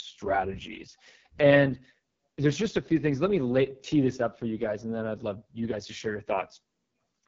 strategies. And there's just a few things. Let me lay, tee this up for you guys, and then I'd love you guys to share your thoughts.